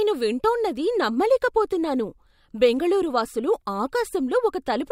నేను వింటోన్నది నమ్మలేకపోతున్నాను! బెంగళూరు వాసులు ఆకాశంలో ఒక తలుపును